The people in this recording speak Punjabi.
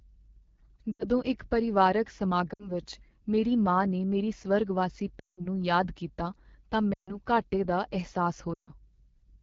ਜਦੋਂ ਇੱਕ ਪਰਿਵਾਰਕ ਸਮਾਗਮ ਵਿੱਚ ਮੇਰੀ ਮਾਂ ਨੇ ਮੇਰੀ ਸਵਰਗਵਾਸੀ ਨੂੰ ਯਾਦ ਕੀਤਾ ਤਾਂ ਘਾਟੇ ਦਾ ਅਹਿਸਾਸ ਹੋਇਆ।